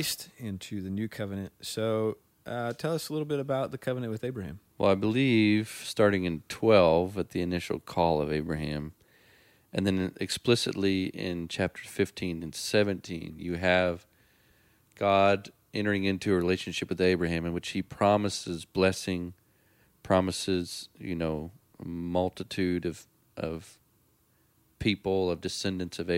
and to the new covenant. So uh, tell us a little bit about the covenant with Abraham. Well, I believe starting in 12 at the initial call of Abraham, and then explicitly in chapter 15 and 17, you have God entering into a relationship with Abraham in which he promises blessing, promises, you know, a multitude of, of people, of descendants of